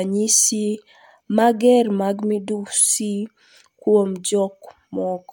ranyisi mager mar midhusi kuom jok moko